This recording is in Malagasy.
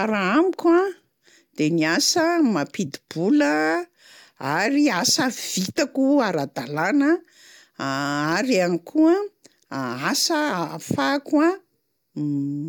amiko a de ny asa mampidi-bola ary asa vitako ara-dalàna ary ihany koa a- asa ahafahako a